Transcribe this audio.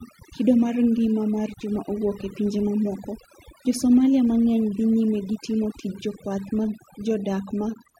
kido mar ngima mag joma owuok epinje ma momoko. Jo somalia mang'eny dhi nyime gi timo tich jokwath majodak ma